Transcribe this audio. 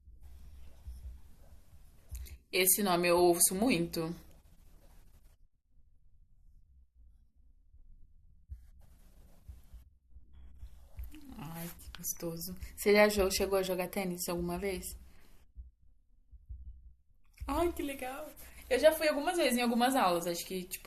Esse nome eu ouço muito. Ai, que gostoso. Você já jo- chegou a jogar tênis alguma vez? Ai, que legal. Eu já fui algumas vezes em algumas aulas, acho que, tipo,